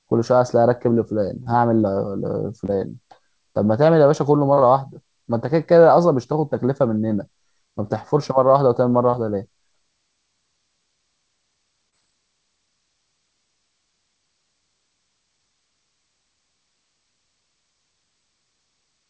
كل شوية اصل هركب لفلان هعمل ل- لفلان طب ما تعمل يا باشا كله مرة واحدة ما انت كده كده اصلا مش تاخد تكلفة مننا ما بتحفرش مرة واحدة وتعمل مرة واحدة ليه